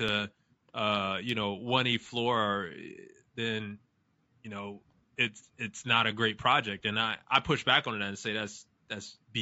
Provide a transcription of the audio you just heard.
to uh, you know one e floor, then you know it's it's not a great project. And I I push back on that and say that's that's